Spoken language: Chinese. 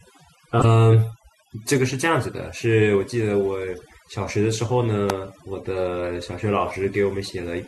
嗯，这个是这样子的，是我记得我小学的时候呢，我的小学老师给我们写了一